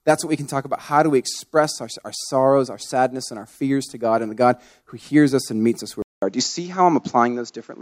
That's what we can talk about. How do we express our, our sorrows, our sadness, and our fears to God and the God who hears us and meets us where we are? Do you see how I'm applying those differently?